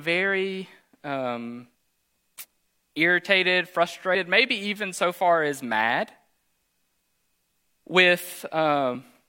very um, irritated, frustrated, maybe even so far as mad with um,